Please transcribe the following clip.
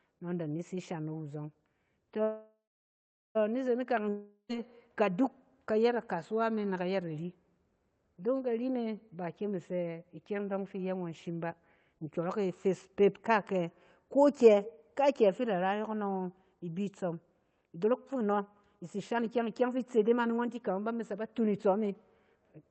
Nɔng da na tsi shan iwu zɔng. Tɔ!, ni zeng ikak e kaduk ayɛt amasawa me na kayɛt ari, dong kari me i kyem i sɛ ikyɛng dɔng fɛ iyɛ ngɔn shim bá, nkyɔrɔng e fes pet kakye, kokye, kakye fɛ i da ra yɔkɔnɔng ɔng i bi tsɔm, i dorok fok i no i shan ikyɛng, ikyɛng fi i tse de ma ngɔn di kama ba tung itsɔm e,